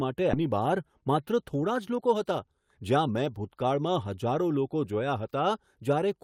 માટે સ્ટોરની બહાર માત્ર થોડા જ લોકો હતા જ્યાં મેં ભૂતકાળમાં હજારો લોકો જોયા હતા, જ્યારે